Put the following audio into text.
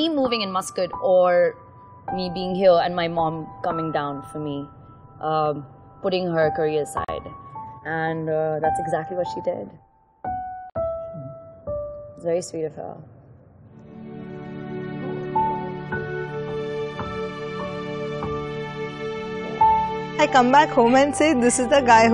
moving in Muscat or me being here and my mom coming down for me, um, putting her career aside. And uh, that's exactly what she did very sweet of her. I come back home and say, this is the guy